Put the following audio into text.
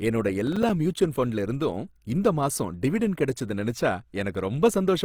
என்னோட எல்லா மியூச்சுவல் ஃபண்டுலயிருந்தும் இந்த மாசம் டிவிடெண்ட் கிடைச்சத நெனச்சா எனக்கு ரொம்ப சந்தோஷமா